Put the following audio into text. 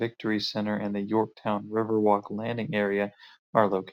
Victory Center and the Yorktown Riverwalk Landing area are located.